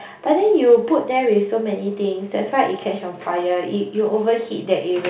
but then you put there with so many things that's why it catch on fire you you overheat that area